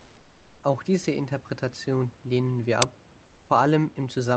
Auch diese Interpretation lehnen wir ab, vor allem im